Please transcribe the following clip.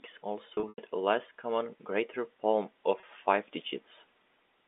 also had a less common "greater palm" of five digits.